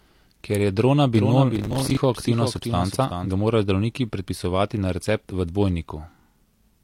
Ker je Dronabinol psihoaktivna substanca, ga morajo zdravniki predpisovati na recept v dvojniku.